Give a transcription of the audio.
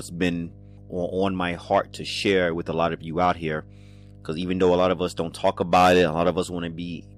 been on my heart to share with a lot of you out here. Because even though a lot of us don't talk about it, a lot of us want to be,